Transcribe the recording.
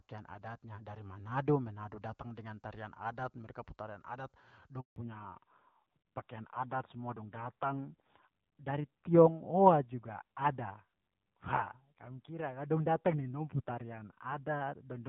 pakian adatnya, dari manado, manado datang dengan tarian adat, mereka pu tarian adat, dong punya pakian adat semua dong datang. Dari tionghoa juga ada. Wah, kamu kira ka, dong datang deng dong pu tarian adat, deng dong